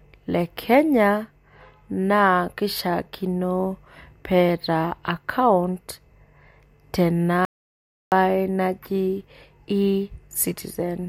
le Kenya na kishaakino peeta account tenabae najibe citizen